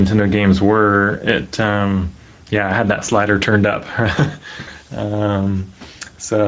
Nintendo games were, it um, yeah, I had that slider turned up. um, so